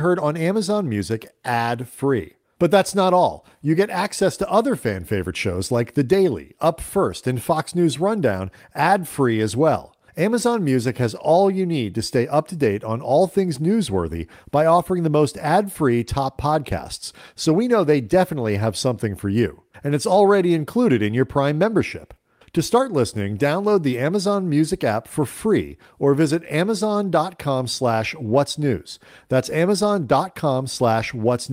heard on Amazon Music ad free. But that's not all. You get access to other fan favorite shows like The Daily, Up First, and Fox News Rundown ad free as well. Amazon Music has all you need to stay up to date on all things newsworthy by offering the most ad free top podcasts, so we know they definitely have something for you. And it's already included in your Prime membership. To start listening, download the Amazon Music app for free or visit amazon.com slash what's news. That's amazon.com slash what's